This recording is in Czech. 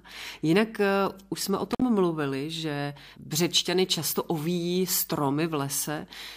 Jinak uh, už jsme o tom mluvili, že břečťany často ovíjí stromy v lese.